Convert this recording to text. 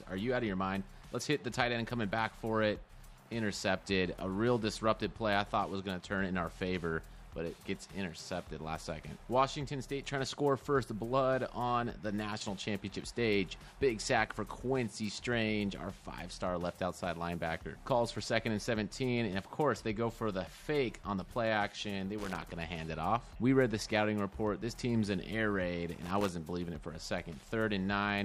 Are you out of your mind? Let's hit the tight end coming back for it intercepted. A real disrupted play I thought was going to turn in our favor but it gets intercepted last second. Washington State trying to score first blood on the national championship stage. Big sack for Quincy Strange, our five-star left outside linebacker. Calls for second and 17, and of course they go for the fake on the play action. They were not going to hand it off. We read the scouting report. This team's an air raid, and I wasn't believing it for a second. Third and nine,